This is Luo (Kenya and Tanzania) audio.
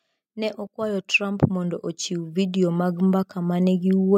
Ne okwayo Trump mondo ochiw vidio mag mbaka ma ne giwuoyoe